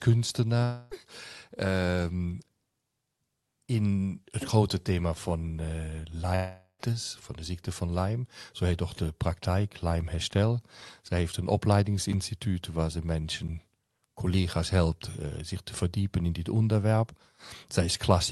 geneeskunstenaar. um, in het grote thema van uh, eh, Lyme-ziektes, van de ziekte van Lyme. Zo heet ook de praktijk Lyme Herstel. Zij heeft een opleidingsinstituut waar ze mensen, collega's helpt eh, zich te verdiepen in dit onderwerp. Zij is klassiek